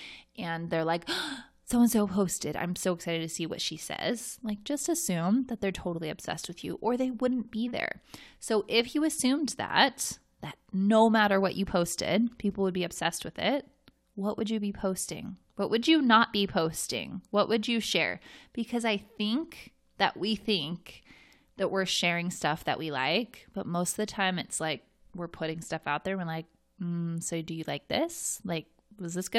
and they're like, oh, so and so posted. I'm so excited to see what she says. Like, just assume that they're totally obsessed with you or they wouldn't be there. So, if you assumed that, that no matter what you posted, people would be obsessed with it, what would you be posting? What would you not be posting? What would you share? Because I think that we think that we're sharing stuff that we like, but most of the time it's like we're putting stuff out there. And we're like, mm, so do you like this? Like, was this good